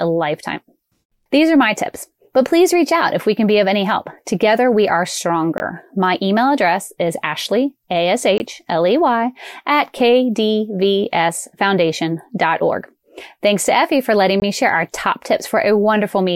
a lifetime. These are my tips, but please reach out if we can be of any help. Together we are stronger. My email address is ashley, A-S-H-L-E-Y, at kdvsfoundation.org. Thanks to Effie for letting me share our top tips for a wonderful